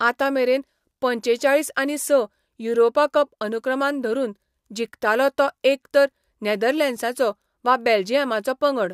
आतांमेरेन, पंचेचाळीस आनी स युरोपा कप अनुक्रमान धरून, जिखतालो तो एक तर नेदर्लंड्साचो वा बेल्जियमाचो पंगड.